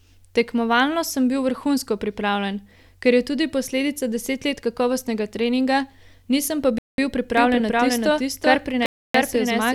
Tekmovalno sem bil vrhunsko pripravljen, kar je tudi posledica deset let kakovostnega treninga, nisem pa bil pripravljen na tisto, kar prinesejo zmage